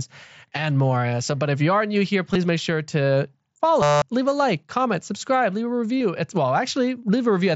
and more. Uh, so, but if you are new here, please make sure to follow, leave a like, comment, subscribe, leave a review. It's, well, actually, leave a review at